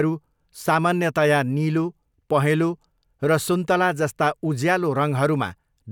सामान्यतया निलो, पहेँलो र सुन्तला जस्ता उज्यालो रङहरूमा